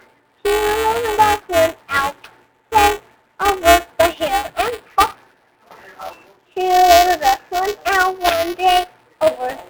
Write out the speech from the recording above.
little ducks went out, play over the hill and off. Two little ducks went out one day, over